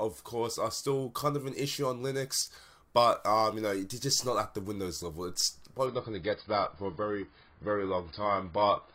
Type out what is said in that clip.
of course, are still kind of an issue on Linux. But um, you know, it's just not at the Windows level. It's probably not going to get to that for a very, very long time. But